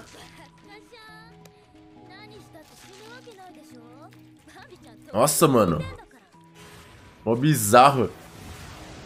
Nossa, mano. Mó bizarro.